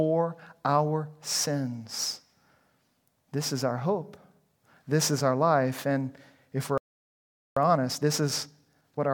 for our sins. This is our hope. This is our life. And if we're honest, this is what our